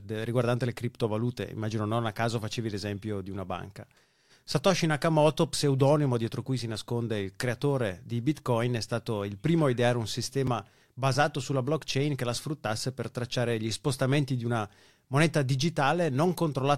de- riguardante le criptovalute. Immagino non a caso facevi l'esempio di una banca. Satoshi Nakamoto, pseudonimo dietro cui si nasconde il creatore di Bitcoin, è stato il primo a ideare un sistema basato sulla blockchain che la sfruttasse per tracciare gli spostamenti di una moneta digitale non controllata